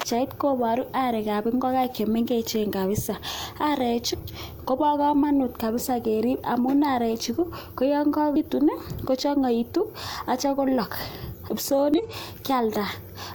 pichait koboru areekab ingokaik chemengechen kapsa, areechu kobo kamanut kapsa keriip amun areechu koyon kakoechekitu kochangaitu atyo kolook, kipsoonik kialda